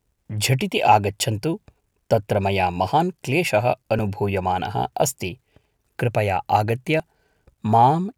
झटिति आगच्छन्तु तत्र मया महान् क्लेशः अनुभूयमानः अस्ति कृपया आगत्य माम्